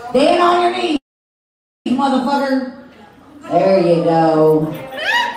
Dan on your knees, motherfucker. There you go.